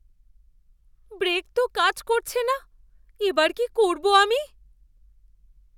Break তো কাজ করছে না, এবার কী করবো আমি?